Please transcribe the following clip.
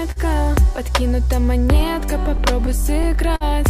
метка Подкинута монетка, попробуй сыграть